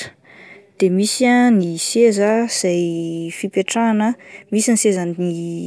de misy ah ny seza izay fipetrahana ,misy ny sezan'ny